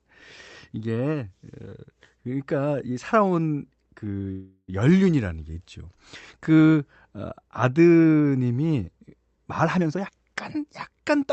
이게 어, 그러니까 이 살아온 그 연륜이라는 게 있죠. 그 어, 아드님이 말하면서 약간 약간